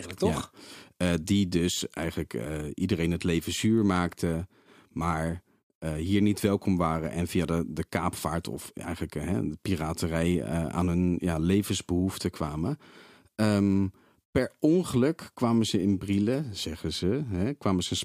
eigenlijk, toch? Eh, die dus eigenlijk eh, iedereen het leven zuur maakten, maar eh, hier niet welkom waren en via de, de kaapvaart of eigenlijk de piraterij aan hun ja, levensbehoeften kwamen. Um, per ongeluk kwamen ze in Brille, zeggen ze. Hè, kwamen ze een